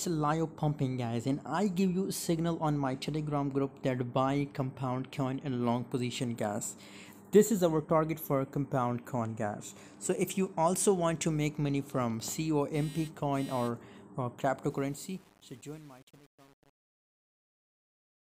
a lio pumping guys and i give you a signal on my telegram group that buy compound coin in long position guys this is our target for compound coin guys so if you also want to make money from comp coin or uh, cryptocurrency so join my telegram group link is available in video